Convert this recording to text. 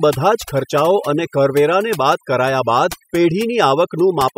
બધા જ ખર્ચાઓ અને કરવેરાને બાદ કરાયા બાદ પેઢીની આવકનું માપન